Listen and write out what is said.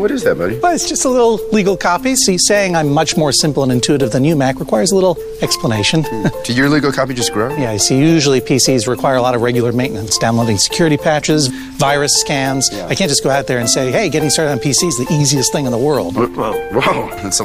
what is that, buddy? Well, it's just a little legal copy. See, saying I'm much more simple and intuitive than you, Mac, requires a little explanation. Did your legal copy just grow? Yeah, I see. Usually PCs require a lot of regular maintenance, downloading security patches, virus scans. Yeah. I can't just go out there and say, hey, getting started on PC is the easiest thing in the world. Whoa, whoa, that's a